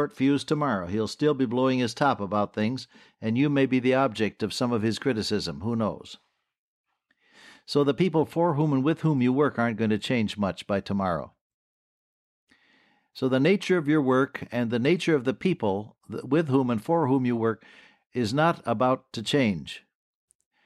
fuse tomorrow. He'll still be blowing his top about things, and you may be the object of some of his criticism. Who knows? So the people for whom and with whom you work aren't going to change much by tomorrow. So the nature of your work and the nature of the people with whom and for whom you work is not about to change.